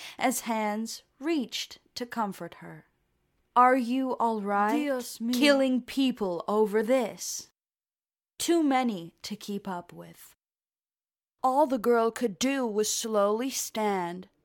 as hands reached to comfort her. Are you alright? Killing people over this. Too many to keep up with. All the girl could do was slowly stand,